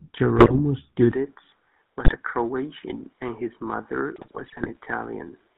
Jeromos Dudits, was a Croatian and his mother was an Italian.